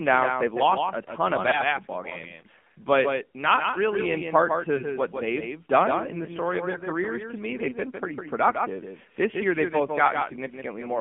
ups and downs. They've lost a ton of basketball games, but not really in part to what they've done in the story of their careers to me. They've been pretty productive. This year, they've both gotten significantly more